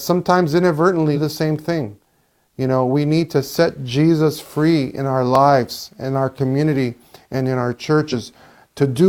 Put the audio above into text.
sometimes inadvertently, we do the same thing. You know, we need to set Jesus free in our lives, in our community, and in our churches to do